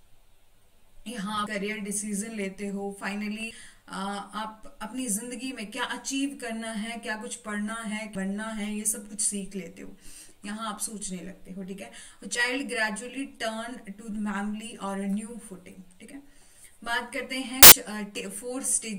यहाँ career decision लेते हो आप अपनी ज़िंदगी में क्या अचीव करना है क्या कुछ पढ़ना है बनना है ये सब कुछ सीख लेते हो यहाँ आप सोचने लगते हो ठीक है child gradually turn to family और न्यू फुटिंग ठीक है बात करते हैं फोर